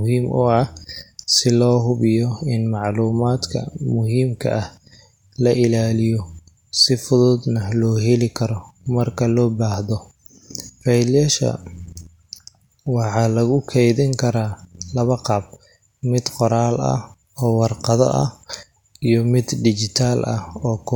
muhiim u ah, si loo hubiyo in macluumadka muhiimka ah la ilaaliyo, si fudud na loo heli karo marka loo baahdo, feelasha waxaa lagu keedin karaa laba qaab, mid qoraal ah oo warqado ah, iyo mid digital ah oo